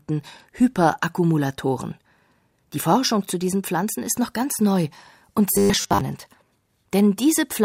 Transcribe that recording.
Hyperakkumulatoren. Die Forschung zu diesen Pflanzen ist noch ganz neu und sehr spannend. Denn diese